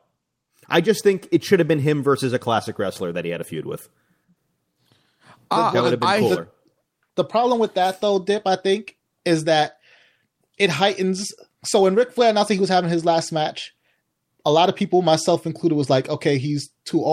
I just think it should have been him versus a classic wrestler that he had a feud with. Uh, that would have been I, cooler. The problem with that though, Dip, I think, is that it heightens. So when Ric Flair announced he was having his last match, a lot of people, myself included, was like, okay, he's too